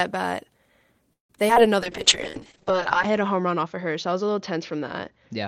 at bat, they had another pitcher in, but I hit a home run off of her, so I was a little tense from that. Yeah.